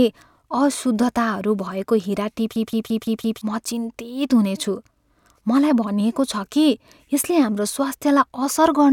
अशुद्धताहरू भएको हिरा टिप्छौँ म चिन्तित हुनेछु। मलाई भनिएको छ कि यसले हाम्रो स्वास्थ्यलाई असर गर्न